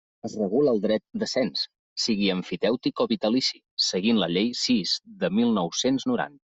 es regula el dret de cens, sigui emfitèutic o vitalici, seguint la Llei sis de mil nou-cents noranta.